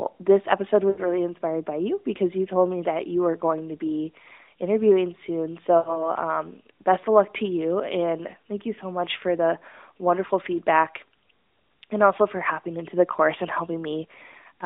this episode was really inspired by you because you told me that you were going to be interviewing soon. So, um, best of luck to you. And thank you so much for the wonderful feedback and also for hopping into the course and helping me